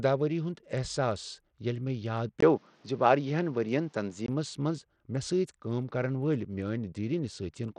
یاداوری ہُند احساس ییلہ مےٚ یاد پیوٚو زِ واریہن ورۍین تنظیمس منز مےٚ سۭتی کٲم کرن وٲلۍ میٲنۍ دیرینہ ساتھین